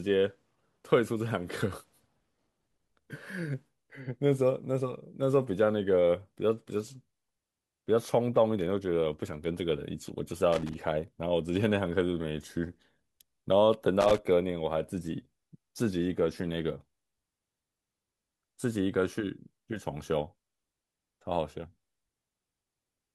接退出这堂课。那时候那时候那时候比较那个比较比较比较冲动一点，就觉得不想跟这个人一组，我就是要离开。然后我直接那堂课就没去。然后等到隔年，我还自己自己一个去那个自己一个去去重修，超好笑。